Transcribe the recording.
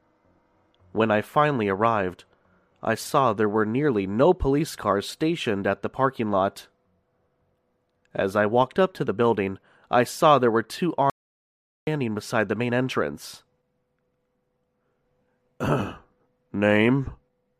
When I finally arrived, I saw there were nearly no police cars stationed at the parking lot. As I walked up to the building, I saw there were two armed standing beside the main entrance. Name?